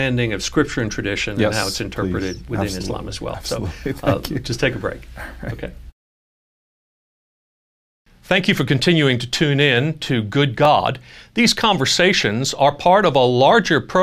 of scripture and tradition yes, and how it's interpreted please. within Absolutely. Islam as well. Absolutely. So uh, just take a break. Right. Okay. Thank you for continuing to tune in to Good God. These conversations are part of a larger